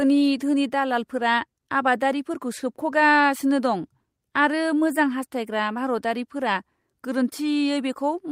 धोनि धोनि दालालफोरा आबादारिफोरखौ सोबख'गासिनो दं आरो मोजां हास्थायग्रा भारतारिफोरा गोरोन्थियै बेखौ